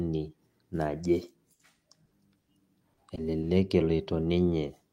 naje. Elelek eloito ninye